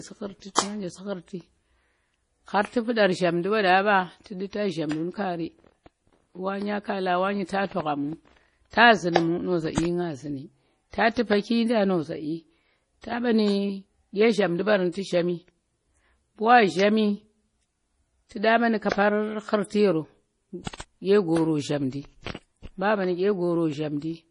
su̱ ghurti tuna nje su̱ ghurti khaar tu̱ fu̱nda zhamndi wa nɗo ɓa tu nɓa ta zhamndi kaari wanya kala wanyi ta nogho mu? ta zu̱n mu? na zai nga zu̱nu̱ ta tu̱poki nda? no zai ta ɓa nu̱ ɗye zhamndi ɓarang tu̱ zhami, mu wa zhami tu̱ nɗa ɓa nu̱ kapar ghurti yero ɗye goro zhamndi, mu aa ɓa nu̱ ɗye yoro zhamndi